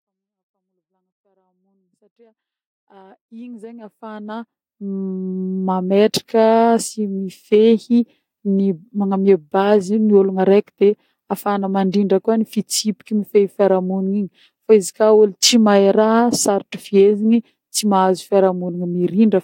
famo- famolavolana fiarahamonina satria igny zany ahafahana mametraka sy mifehy ny magnomia base ny olona reka de afahana mandrindra koà ny fitsipiky mifehy fiarahamonina igny fa izy koà ôlo tsy mahe raha, sarotry fihezigny tsy mahazo fiarahamonina mirindra